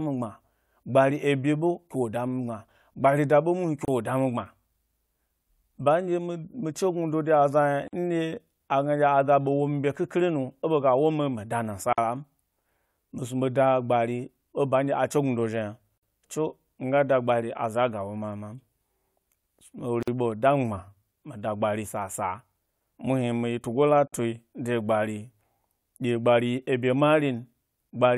gbma gbmi ebye ɓe ko wo dami gbma, gbari da ɓe muhni ke wo dami gbma, ba nɗyse mi mi chegnudo de aza yna nɗye aɓe gna aga womi ɓye қhikhiri nu e ɓe ga woni mi da nansala m, mi snu ɓe da gbari eba nɗye a chegnudo zhi’o yna, tso miga da gbari aza ga wo ma ma m. Ewori ɓe dami gbma mi da gbari sa’sa muhni mi yi tugo latuyi de gbari ɗye gbari yi eɓyemarin gbari